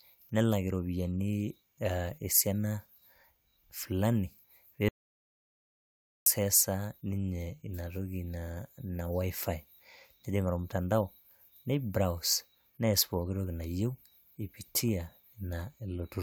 nelak iropiyiani esiana fulani peyie aksesa ninye ina toki ina wifi nejing ormtandao nei browse nees poki toki nayieu ipitia ilo